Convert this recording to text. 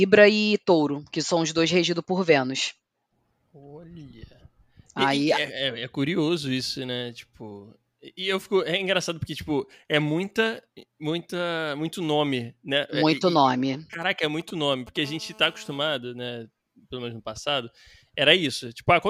Libra e Touro, que são os dois regidos por Vênus. Aí... É, é, é, curioso isso, né? Tipo. E eu fico. É engraçado porque, tipo, é muita. muita muito nome, né? É, muito nome. Caraca, é muito nome. Porque a gente tá acostumado, né? Pelo menos no passado. Era isso. Tipo, ah, qual